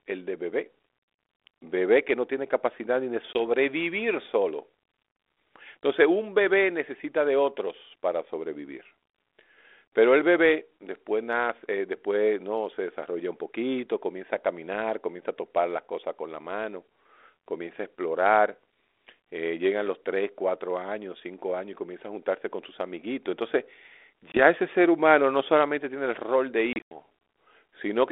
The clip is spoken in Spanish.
el de bebé. Bebé que no tiene capacidad ni de sobrevivir solo. Entonces, un bebé necesita de otros para sobrevivir. Pero el bebé después nace, eh, después no se desarrolla un poquito, comienza a caminar, comienza a topar las cosas con la mano, comienza a explorar. Eh, llegan los 3, 4 años, 5 años y comienza a juntarse con sus amiguitos. Entonces, ya ese ser humano no solamente tiene el rol de hijo, sino que